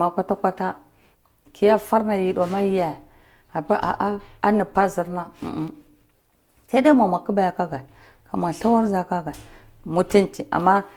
yi afa yiduw ma bir basi saide buama kubai kaga mutunci amma